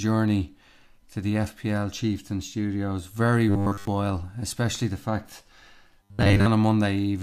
journey to the FPL Chieftain studios very worthwhile, especially the fact late on a Monday